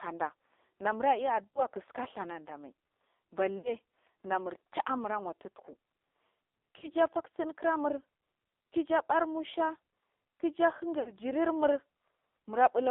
kakande nimuraiy adua kikitsiki asanda mai balle namur chanamiawat tku ki ija fatsikina aramur kiju ɓarnusha ki ij hinghur jirimu maɓilaw